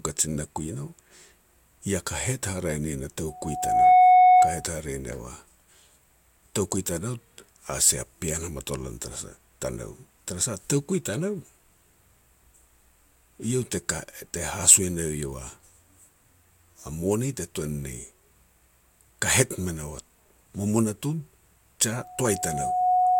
kajin na kui no, ia kahet haraeh nin a toukui tanou. Kahet ha ri niau na toukui tanou a sia pean hamatolan tanou. Tara sah toukui tanou, eiau te ka haso ne iau a mone te tuan ni kahet me nou munatun jia toai tanou.